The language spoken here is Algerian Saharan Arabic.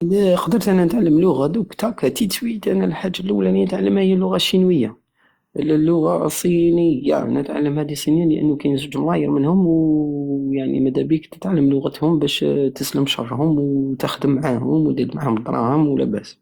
ادا قدرت انا نتعلم لغة درك هكا تيتسويت انا الحاجة اللولى الي نتعلمها هي اللغة الشينوية اللغة الصينية نتعلم هدي الصينية لانو كاين زوج ملاير منهم ويعني مدابيك تتعلم لغتهم بش تسلم شرهم وتخدم معاهم ودير معاهم الدراهم ولاباس